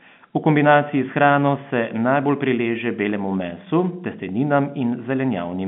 V kombinaciji s hrano se najbolj prileže belemu mesu, testeninam in zelenjavnim